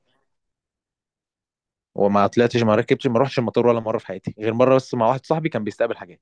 وما طلعتش ما ركبتش ما روحش المطار ولا مره في حياتي غير مره بس مع واحد صاحبي كان بيستقبل حاجات